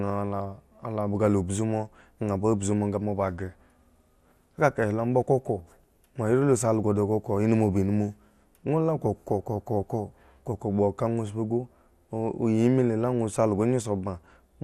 baŋ el le bhga ba ubzu moa nha zu moa ba ghhhre ekaka he lo mbo koko moare la si also di kokownumun ba num ŋwo lu la kokokokoko koko ba ka ŋwo tsipi ghu ŋwo yi me le la ŋwo si algo ngi osi ba